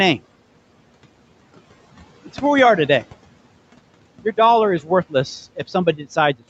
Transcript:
name. That's where we are today. Your dollar is worthless if somebody decides it's